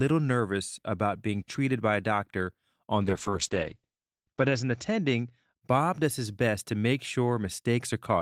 little nervous about being treated by a doctor on their first day. But as an attending, Bob does his best to make sure mistakes are caught,